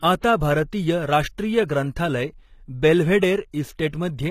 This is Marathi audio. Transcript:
आता भारतीय राष्ट्रीय ग्रंथालय बेल्व्हेडेर इस्टेटमध्ये